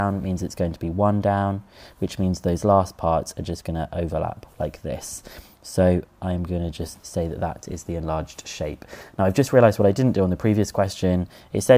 down means it's going to be one down, which means those last parts are just going to overlap like this. So I'm going to just say that that is the enlarged shape. Now I've just realized what I didn't do on the previous question. It said